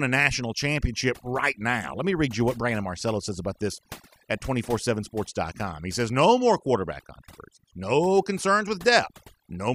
a national championship right now. Let me read you what Brandon Marcello says about this at 247sports.com. He says, No more quarterback controversies, no concerns with depth. No